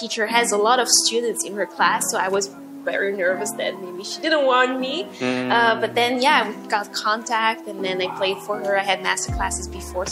teacher has a lot of students in her class, so I was very nervous that maybe she didn't want me. Mm. Uh, but then, yeah, we got contact, and then I played for her. I had master classes before,